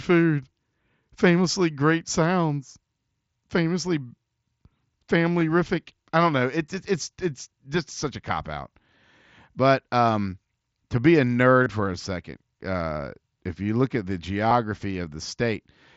food, famously great sounds, famously family rific. I don't know. It, it, it's it's just such a cop out. But um, to be a nerd for a second, uh, if you look at the geography of the state,